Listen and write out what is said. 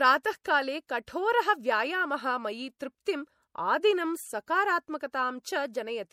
प्रातःकाले कठोरः व्यायामः मयि तृप्तिम्, आदिनं सकारात्मकतां च जनयति।